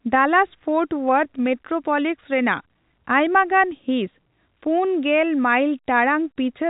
Dallas-Fort Worth metroplex ᱨᱮᱱᱟᱜ ᱟᱭᱢᱟ ᱜᱟᱱ ᱦᱤᱸᱥ ᱔᱐ ᱢᱟᱭᱞ ᱴᱟᱲᱟᱝ ᱯᱤᱪᱷᱟᱹ